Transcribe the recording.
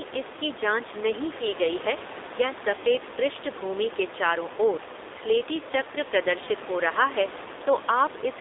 इसकी जाँच नहीं की गई है या सफ़ेद पृष्ठभूमि के चारों ओर स्लेटी चक्र प्रदर्शित हो रहा है, तो आप इस